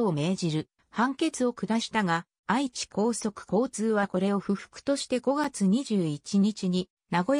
を命じる判決を下したが、愛知高速交通はこれを不服として5月21日に名古